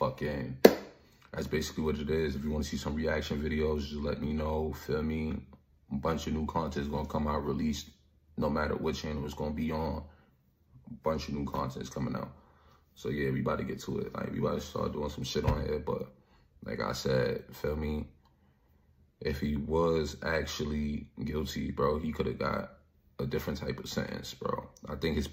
fucking, that's basically what it is. If you wanna see some reaction videos, just let me know. Feel me? Bunch of new content is gonna come out released no matter what channel it's gonna be on. Bunch of new content is coming out. So yeah, we about to get to it. Like we about to start doing some shit on here. But like I said, feel me? If he was actually guilty, bro, he could have got a different type of sentence, bro. I think his